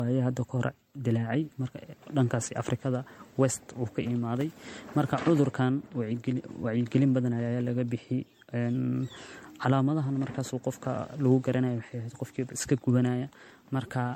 hada kahoro dilaacay, dankaas iyo afrikada west ayuu ka imaaday, markaa cudurkaa wacyi gilin badan ayaa laga bixiyay. Calamadaha markaas qofka lagu garanaaye wexey eheed qofka iska guwanaayaa markaa